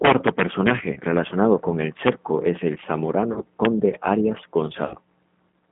cuarto personaje relacionado con el Cerco es el zamorano Conde Arias Gonzalo.